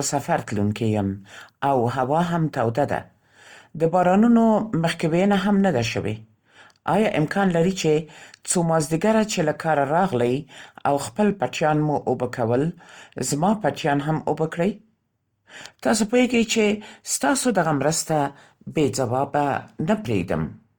سفر تلونکې یم او هوا هم توده ده. د بارانونو مخکې ویېنه هم نه ده شوې. آیا امکان لري چې څو مازدیګره چې له کاره راغلئ او خپل پټیان مو اوبه کول، زما پټیان هم اوبه کړئ؟ تاسو پوهېږئ چې ستاسو دغه مرسته بې ځوابه نه پرېږدم.